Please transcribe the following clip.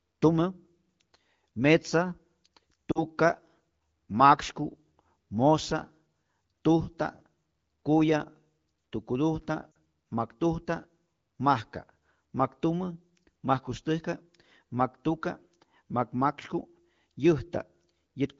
Tumä metza tuka’ maksyku’ mojsa’ tujta’ kuya’ tukutujta’ majktujta’ majka’ maktumä majkustäjka maktuka’ makmaksyku’ yäjta’